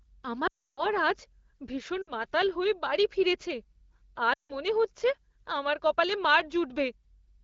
আমার আজ ভীষণ মাতাল হয়ে বাড়ি ফিরেছে। আজ মনে হচ্ছে আমার কপালে মার জুটবে।